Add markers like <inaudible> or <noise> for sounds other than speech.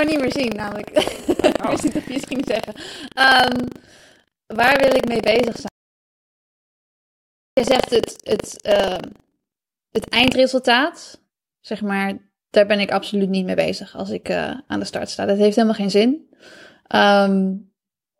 niet meer zien, namelijk. <laughs> ik oh. wist niet of je iets ging zeggen. Ehm, waar wil ik mee bezig zijn? jij zegt, het, het, ehm, het eindresultaat, zeg maar, daar ben ik absoluut niet mee bezig als ik eh, aan de start sta. Dat heeft helemaal geen zin. Ehm,